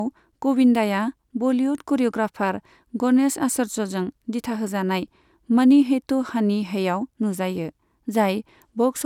गविन्दाया Bollywood choreographer Ganesh आचार्यजों दिथाहोजानाय 'money है त' हनी है' आव नुजायो, जाय बक्स